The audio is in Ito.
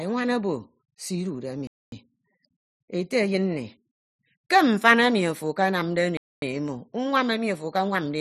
e- wana obo se idude emi. Ete eyin nni ke mfan emi ofo akanamde ono emo, ke unwam emi ofo akanwamde